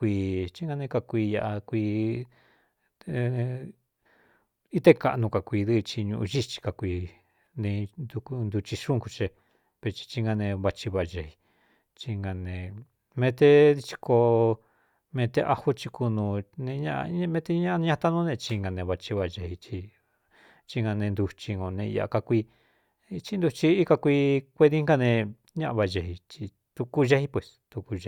kakuií na ne kakui aku ité kaꞌnu ka kui dɨɨ i ñūꞌu gíxi ka kuii nentuchi xún ku ce vei i nga ne váꞌchi váꞌa gei anemete koo mete ajú cikú nuu nmete ñaꞌa ñatan núu ne hi na ne váchi váꞌa xei í nga ne ntuchi no ne ika kuií nduthi íka kuii kuediín ka ne ñáꞌa váꞌá ge i ī tuku geꞌí pues tukugē